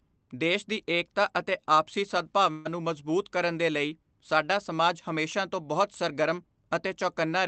ਦੇਸ਼ ਦੀ ਏਕਤਾ ਅਤੇ ਆਪਸੀ ਸਦਭਾਵਨਾ ਨੂੰ ਮਜਬੂਤ ਕਰਨ ਦੇ ਲਈ ਸਾਡਾ ਸਮਾਜ ਹਮੇਸ਼ਾ ਤੋਂ ਬਹੁਤ ਸਰਗਰਮ ਅਤੇ ਚੌਕੰਨਾ